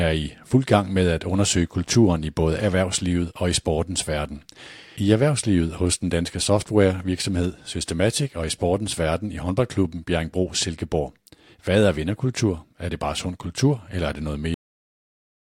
er i fuld gang med at undersøge kulturen i både erhvervslivet og i sportens verden. I erhvervslivet hos den danske softwarevirksomhed Systematic og i sportens verden i håndboldklubben Bjerringbro Silkeborg. Hvad er vinderkultur? Er det bare sund kultur, eller er det noget mere?